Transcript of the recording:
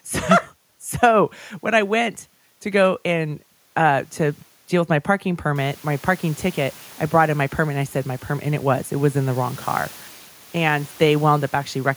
so, so, when I went, to go and uh, to deal with my parking permit, my parking ticket. I brought in my permit and I said my permit, and it was, it was in the wrong car. And they wound up actually